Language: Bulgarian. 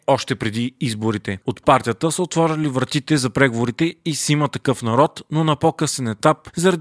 още преди изборите. От партията са отворили вратите за преговорите и си има такъв народ, но на по-късен етап заради